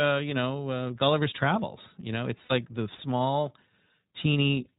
uh, you know uh, Gulliver's Travels. You know, it's like the small, teeny